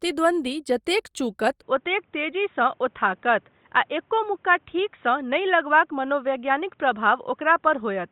प्रतिद्वन्द्वी जतेक चूकत ओतेक तेजीसँ ओ थाकत आ एको मुक्का ठीकसँ नहि लगबाक मनोवैज्ञानिक प्रभाव ओकरा पर होयत।